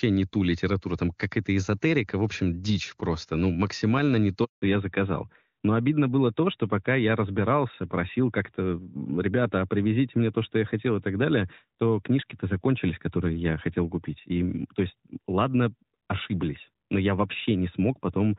не ту литературу, там какая-то эзотерика, в общем, дичь просто, ну, максимально не то, я заказал. Но обидно было то, что пока я разбирался, просил как-то, ребята, а привезите мне то, что я хотел и так далее, то книжки-то закончились, которые я хотел купить. И, то есть, ладно, ошиблись, но я вообще не смог потом